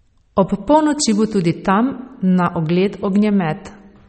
Ob polnoči bo tudi tam na ogled ognjemet.